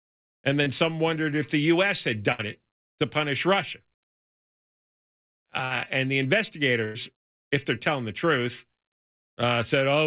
And then some wondered if the U.S. had done it to punish Russia. Uh, and the investigators if they're telling the truth, uh, said, "Oh,